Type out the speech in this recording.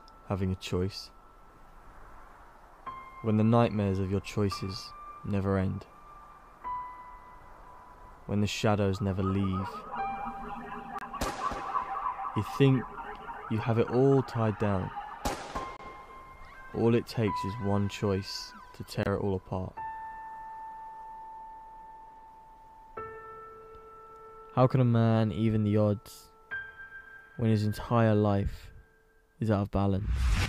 having a choice. When the nightmares of your choices never end. When the shadows never leave. You think you have it all tied down. All it takes is one choice to tear it all apart. How can a man even the odds when his entire life is out of balance.